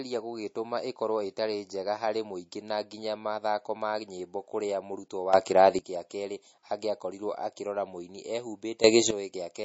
gũgĩtũma ĩkorwo ĩtarĩ njega harĩ mũingĩ na nginya mathako ma nyĩmbo kũrĩa mũrutwo wa kĩrathi gĩa kerĩ angĩakorirwo akĩrora mũini eehumbĩte gicuhĩ gĩake